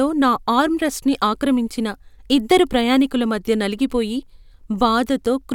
నా ఆర్మ్ రెస్ట్ని ఆక్రమించిన ఇద్దరు ప్రయాణీకుల మధ్య నలిగిపోయి, బాధతో